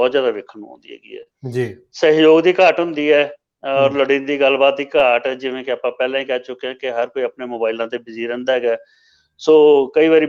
ਜ਼ਿਆਦਾ ਵੇਖਣ ਨੂੰ ਆਉਂਦੀ ਹੈਗੀ ਹੈ ਜੀ ਸਹਿਯੋਗ ਦੀ ਘਾਟ ਹੁੰਦੀ ਹੈ ਔਰ ਲੜੀ ਦੀ ਗੱਲਬਾਤ ਦੀ ਘਾਟ ਜਿਵੇਂ ਕਿ ਆਪਾਂ ਪਹਿਲਾਂ ਹੀ ਕਹਿ ਚੁੱਕੇ ਹਾਂ ਕਿ ਹਰ ਕੋਈ ਆਪਣੇ ਮੋਬਾਈਲਾਂ ਤੇ ਬਿਜ਼ੀ ਰਹਿੰਦਾ ਹੈਗਾ ਸੋ ਕਈ ਵਾਰੀ